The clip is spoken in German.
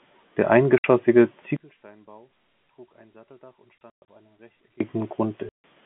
Der eingeschossige Ziegelsteinbau trug ein Satteldach und stand auf einem rechteckigen Grundriss.